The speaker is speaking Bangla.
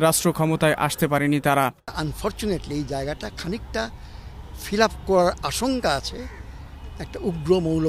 রাষ্ট্র ক্ষমতায় আসতে পারেনি তারা আনফর্চুনেটলি এই জায়গাটা খানিকটা ফিল করার আশঙ্কা আছে একটা উগ্র